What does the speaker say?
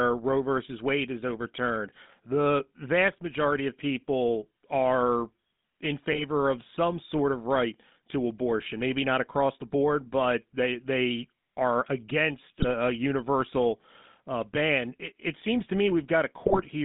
Roe versus Wade is overturned. The vast majority of people are in favor of some sort of right to abortion. Maybe not across the board, but they they are against a, a universal uh, ban. It, it seems to me we've got a court